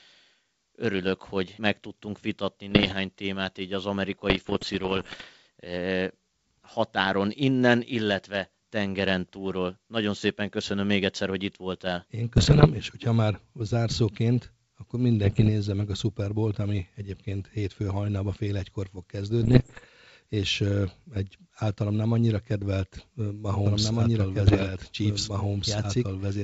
örülök, hogy meg tudtunk vitatni néhány témát így az amerikai fociról e, határon innen, illetve tengeren túlról. Nagyon szépen köszönöm még egyszer, hogy itt voltál. Én köszönöm, és hogyha már zárszóként akkor mindenki nézze meg a Super Bowl-t, ami egyébként hétfő hajnalba fél egykor fog kezdődni, és egy általam nem annyira kedvelt Mahomes által vezérelt Chiefs játszik,